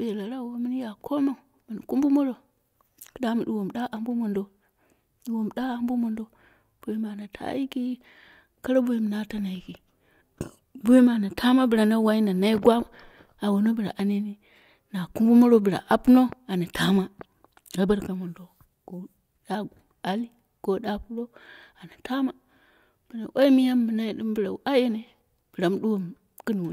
ya komeu mɨn kumbumoro da mɨ ɗuwomu ɗa ambo mondo, mɨ ɗuwomu ɗa ambo mondo, boumɨ ana ta yiki kare boi mɨ na tana yiki kare boimɨ ana tama na nai gwa awono bɨla aneni na kumbumoro bɨla apuno ana tama, la barka mondo ko ɗa ali ko ɗa puro ana tama bono wai miya mɨ mɨnai ɗɨm bɨla wu ayene am ɗu ko gɨn